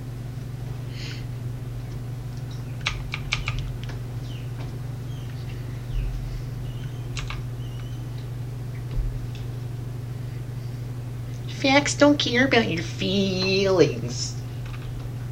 don't care about your feelings.